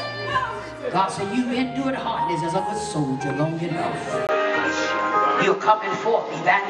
God said, you've been doing hardness as a good soldier long enough. You're coming forth,